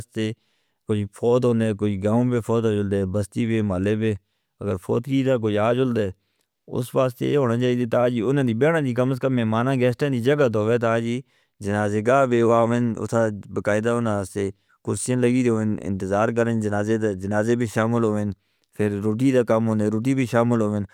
تے کوئی فوت ہوندے کوئی گاؤں میں فوت ہو جندے بستی میں مالے میں اگر فوت کی دا کوئی آ جوندہ۔ اس واسطے ہونے چاہیے تا جی انہیں دی بیٹھانی کم از کم مہمانہ گیسٹانے جگہ دوئے تا جی جنازہ گا بے وہ آمن اتھا بقائدہ انہیں کشن لگی دوئے انتظار کریں جنازے بھی شامل ہوئیں پھر روٹی دا کام ہوندے روٹی بھی شامل ہوئیں۔